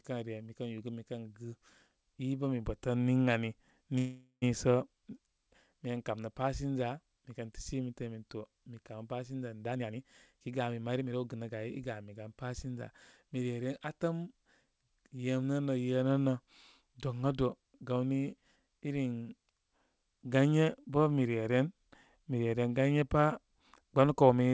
kən re, mikən yugə mikən gi ibə mi bətə ən niŋ ani. Nə so mi kamrnə passenger mikən təəsi min təə min to mi kama passenger ən da mani. Kəy gami mari mirol gɨnəgəayi gamigan passenger. Mire ren atəm yenə mnə zanəni nə doyado. Gaw ni min gauye bə mi reren-mire ren gauye pa gbanukaw mini